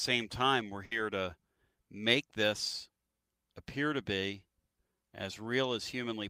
same time, we're here to make this appear to be as real as humanly